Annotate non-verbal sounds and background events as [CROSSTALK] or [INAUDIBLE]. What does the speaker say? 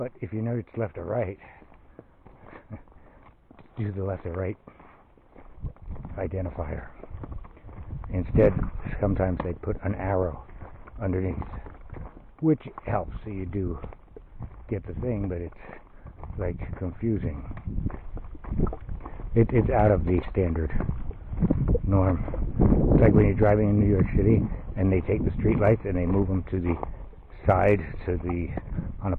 But if you know it's left or right, do [LAUGHS] the left or right identifier. Instead, sometimes they put an arrow underneath, which helps. So you do get the thing, but it's like confusing. It, it's out of the standard norm. It's like when you're driving in New York City and they take the street lights and they move them to the side, to the on a